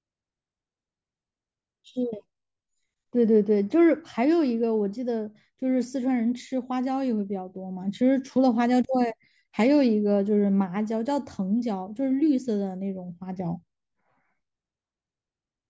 是对对对，就是还有一个，我记得就是四川人吃花椒也会比较多嘛。其实除了花椒之外，还有一个就是麻椒，叫藤椒，就是绿色的那种花椒。